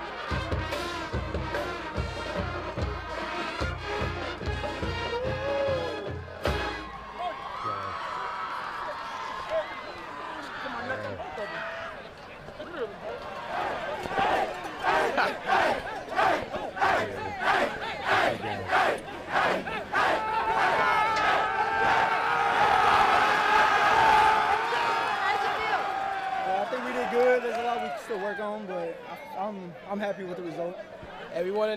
work on, but I, am I'm, happy with the result. Everyone in